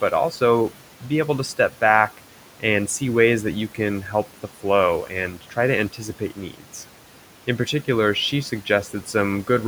but also be able to step back and see ways that you can help the flow and try to anticipate needs. In particular, she suggested some good